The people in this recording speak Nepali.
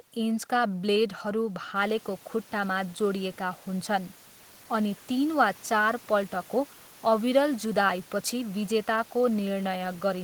इन्चका ब्लेडहरू भालेको खुट्टामा जोडिएका हुन्छन् अनि तिन वा चारपल्टको अविरल जुधाइपछि विजेताको निर्णय